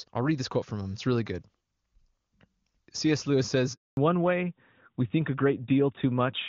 I'll read this quote from him, it's really good. C.S. Lewis says one way, we think a great deal too much